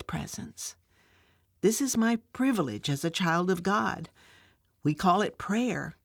presence. This is my privilege as a child of God. We call it prayer.